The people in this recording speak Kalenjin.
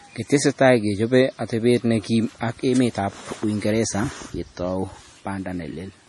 "Kitesetaai kechobe atebeet nekiim ak emet ap uingeresa yetau baanda nelel